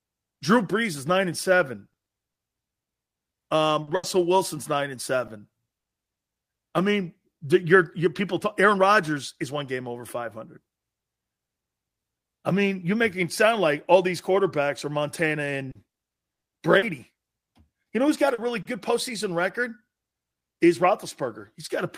Drew Brees is nine and seven. Um, Russell Wilson's nine and seven. I mean, the, your your people. Talk, Aaron Rodgers is one game over five hundred. I mean, you're making sound like all these quarterbacks are Montana and Brady. You know who's got a really good postseason record? Is Roethlisberger. He's got a